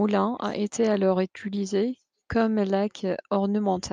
moulin a été alors utilisé comme lac ornemental.